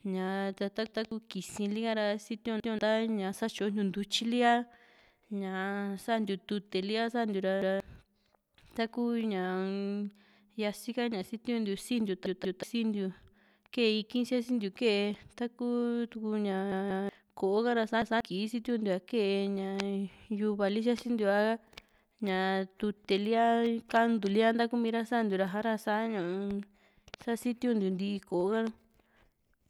ña ta taku kisili a´ra sitiuntiu ta ña satyontiy ntutyi li a ña santiu tute li´a santiu ra taku yasi´n ha ña sitiuntiu si´i ntiu takui sintiu kee ikì´in siasintiu kee taku tu´ña ko´o ha ra sinti kii sitiuntiua kee ña yuva li siasintiu a ña tute li a kantu li a ntakumi ra santiu ra sa´ra sa unn sa sitiuntiu ntii ko´o a.